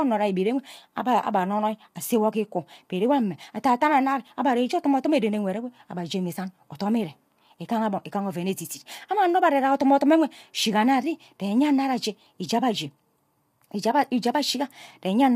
onno jake igbed enwe aba aba anonoyi ase wo ke iku but ewem mme adadum anno mme ije ododu mme rene ne nkwed aba aje mme isan odom ire igaha gbon igaha oven editdit ame onno nwe are ga odumodum enwe shigai jen enyano ari aje ije aba je ije aba ashiga jeni enyano